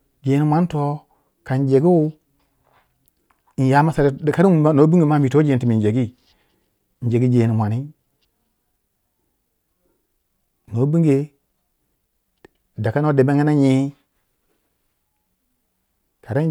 jeni mwan toh kanjegu in w=ya masala wukinge dikani no bng ma to jendii timi jegii injegu jeni mwani no binge daka no demangna nyi kara